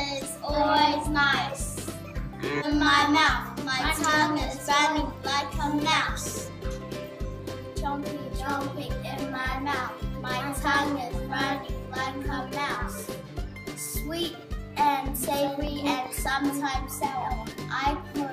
always nice. In my mouth, my tongue is running like a mouse. Chomping, chomping in my mouth, my tongue is running like a mouse. Sweet and savory and sometimes sour. I